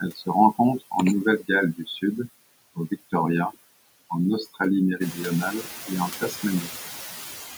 Elle se rencontre en Nouvelle-Galles du Sud, au Victoria, en Australie-Méridionale et en Tasmanie,